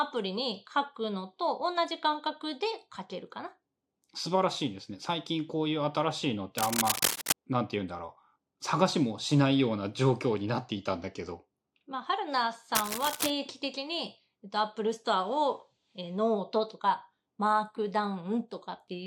アプリに書くのと同じ感覚で書けるかな。素晴らしいですね。最近こういう新しいのってあんま、なんて言うんだろう。探しもしないような状況になっていたんだけど。まあ、春菜さんは定期的に、えっと、Apple Store を、えー、ノートとか、マークダウンとかって